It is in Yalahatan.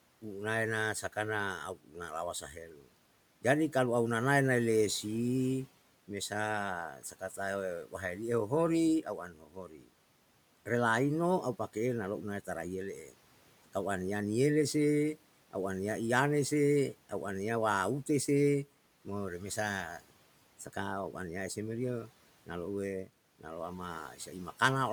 unae na sakana au unalawa sahelu. Jadi kalu au nanae nai lesi mesa saka tae waheriya horia au an hori, relain no au pake'e nalo na taraiye le'e, tau an niyele'e se, au an iyane se, au an ya waute se, mo remesa saka au an yai se meri yo, nalouwe, na louama isa'i makana